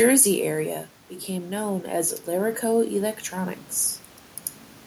Jersey area became known as "Laraco Electronics".